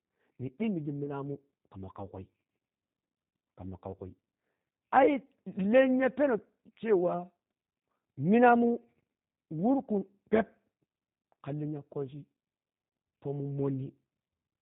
nydhimige minamun khammakhankhui khmmkhaukhui ailanyhapeno cewa minamun wurkun phe khaleuyha lwanchi jomun monny